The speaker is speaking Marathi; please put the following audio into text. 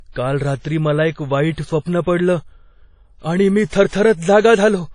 काल रात्री मला एक वाईट स्वप्न पडलं आणि मी थरथरत जागा झालो.